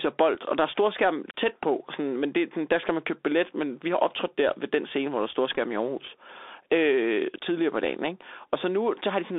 bold. Og der er storskærm tæt på, sådan, men det, der skal man købe billet, men vi har optrådt der ved den scene, hvor der er storskærm i Aarhus. Øh, tidligere på dagen, ikke? Og så nu, så har de sådan